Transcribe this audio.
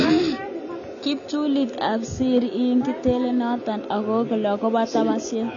Kiptulit ab Serie ibe kotelelen tononet ne kolkol akobo katabanisiet.